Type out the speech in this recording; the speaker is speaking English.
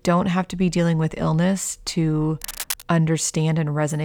don't have to be dealing with illness to understand and resonate